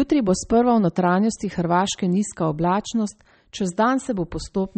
Jutri bo sprva v notranjosti Hrvaške nizka oblačnost, čez dan se bo postopno